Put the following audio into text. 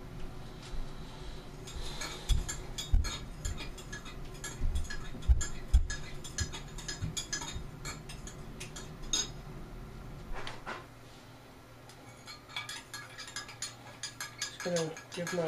going to give my